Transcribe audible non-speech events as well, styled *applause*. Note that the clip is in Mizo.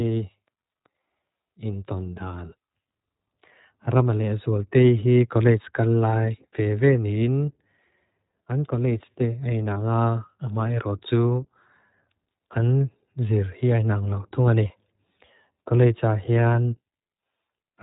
tei in tondan. Ramale azzu al tei hi kolec *hesitation* kallai, vevenin an kolec tei aina nga ama e rozu an zir hi aina nga lak tunga ne. Koleca hi an